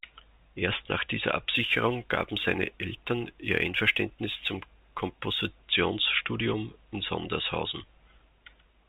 Erst nach dieser Absicherung gaben seine Eltern ihr Einverständnis zum Kompositionsstudium in Sondershausen.